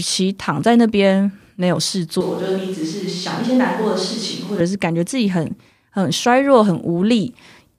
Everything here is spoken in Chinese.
其躺在那边。没有事做，就是你只是想一些难过的事情，或者是感觉自己很很衰弱、很无力。